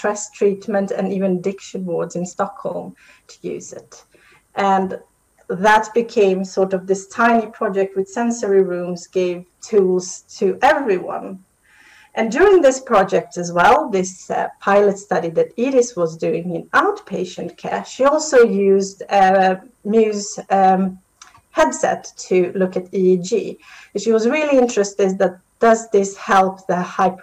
stress treatment, and even addiction wards in Stockholm to use it. And that became sort of this tiny project with sensory rooms gave tools to everyone. And during this project as well, this uh, pilot study that Edith was doing in outpatient care, she also used a Muse um, headset to look at EEG. And she was really interested that does this help the